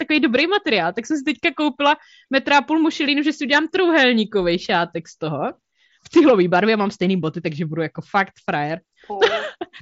takový dobrý materiál. Tak jsem si teďka koupila metra a půl mušelínu, že si udělám trouhelníkový šátek z toho v cílové barvě, mám stejný boty, takže budu jako fakt frajer. Oh.